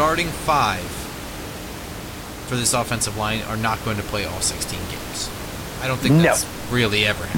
starting five for this offensive line are not going to play all 16 games. I don't think no. that's really ever